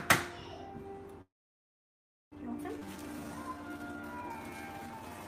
You want some